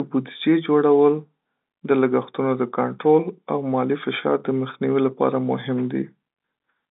بودیجې جوړول د لګښتونو د کنټرول او مالي فشار د مخنیوي لپاره مهم دي.